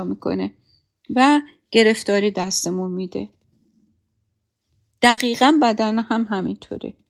میکنه و گرفتاری دستمون میده دقیقا بدن هم همینطوره